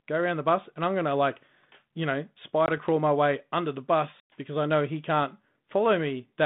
go around the bus and I'm gonna like you know spider crawl my way under the bus because I know he can't follow me